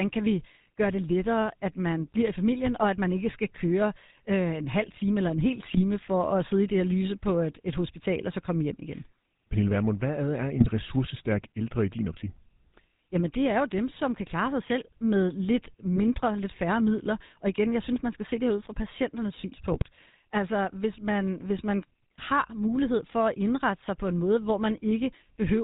kan vi gøre det lettere, at man bliver i familien, og at man ikke skal køre øh, en halv time eller en hel time for at sidde i dialyse på et, et hospital og så komme hjem igen? Pernille Vermund, hvad er en ressourcestærk ældre i din optik? Jamen det er jo dem, som kan klare sig selv med lidt mindre, lidt færre midler. Og igen, jeg synes, man skal se det her ud fra patienternes synspunkt. Altså hvis man, hvis man har mulighed for at indrette sig på en måde, hvor man ikke behøver